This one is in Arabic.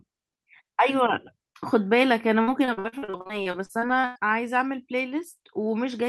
ايوه خد بالك انا ممكن ابقى عارفه الاغنيه بس انا عايزه اعمل بلاي ليست ومش